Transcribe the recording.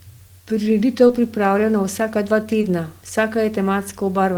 Prireditev pripravljajo na vsaka dva tedna, vsaka je tematsko obarvana.